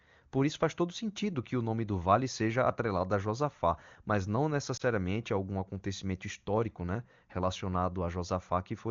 Por isso faz todo sentido que o nome do vale seja atrelado a Josafá, mas não necessariamente a algum acontecimento histórico né, relacionado a Josafá, que foi